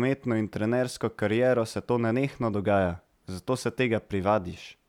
nogometno in trenersko kariero se to nenehno dogaja, zato se tega privadiš.